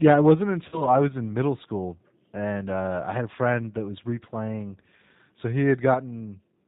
yeah, it wasn't until was in middle school and uh, I had a friend that was replaying. So he had gotten